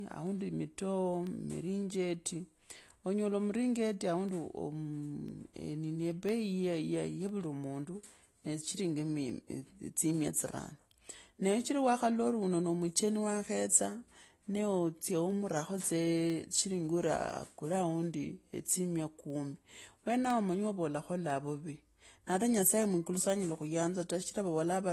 aundi mitoo, mirinjeti onyora muringeti aundi omuu ebei ya yavuli mundu neet tsishiringi tsi mia tsirano nee sichira ewe wakholaloka ano no mchani wektsa, nee otsia umurakho tsa tsishiringi akule aundi etsi mia kumi, wenao amanye avaolakholaa vuvi, ata nyasaye mwikula sangal;a khayanza ta sichira vavolaa vari